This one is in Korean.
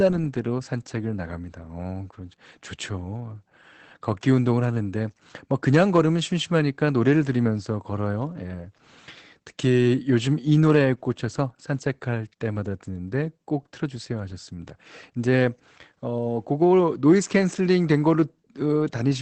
대로 산책을 나갑니다. 어, 그런 좋죠. 걷기 운동을 하는데 뭐 그냥 걸으면 심심하니까 노래를 들으면서 걸어요. 예. 특히 요즘 이 노래에 꽂혀서 산책할 때마다 듣는데 꼭 틀어주세요 하셨습니다. 이제 어 그거 노이즈 캔슬링 된 거로 어, 다니시면